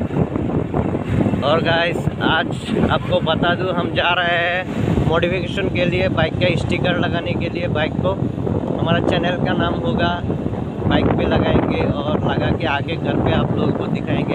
और गैस आज आपको बता दूं हम जा रहे हैं मॉडिफिकेशन के लिए बाइक का स्टिकर लगाने के लिए बाइक को हमारा चैनल का नाम होगा बाइक पे लगाएंगे और लगा के आगे घर पे आप लोगों को दिखाएंगे